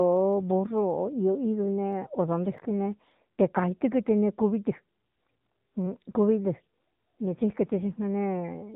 buru o iō ídu ne o dontɨkɨn ne te kāitɨ kɨtɨ ne k ɨkuví dɨ ne tsí kɨɨ siane